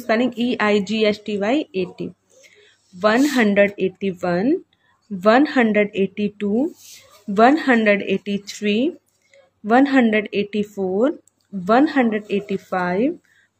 spelling E I G S T Y eighty one hundred eighty one one hundred eighty two one hundred eighty three one hundred eighty four one hundred eighty five